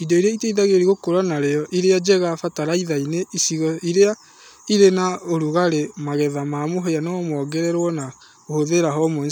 Indo iria iteithagĩrĩria gũkũra na rio iria njega fatalaithainĩ icigo iria irĩ na ũrugarĩ magetha ma mũhĩa no mongererwo na kũhũthĩra hormones